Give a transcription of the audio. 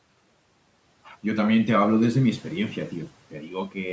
Yo también te hablo desde mi experiencia, tío. Te digo que, a